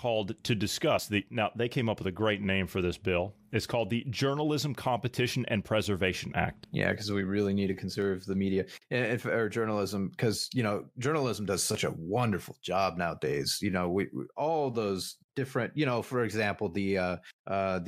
called to discuss the. Now, they came up with a great name for this bill. It's called the Journalism Competition and Preservation Act. Yeah, because we really need to conserve the media and, eh, eh, journalism, because, you know, journalism does such a wonderful job nowadays. You know, we, we all those different, you know, for example, the uh, uh,